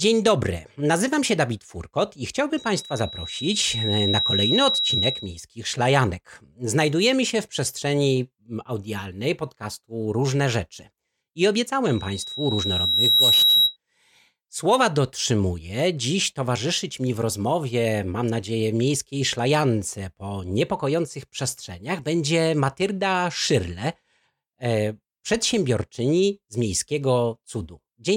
Dzień dobry, nazywam się Dawid Furkot i chciałbym Państwa zaprosić e, na kolejny odcinek Miejskich Szlajanek. Znajdujemy się w przestrzeni audialnej podcastu Różne Rzeczy i obiecałem Państwu różnorodnych gości. Słowa dotrzymuję, dziś towarzyszyć mi w rozmowie, mam nadzieję, miejskiej szlajance po niepokojących przestrzeniach będzie Matyrda Szyrle, e, przedsiębiorczyni z Miejskiego Cudu. Dzień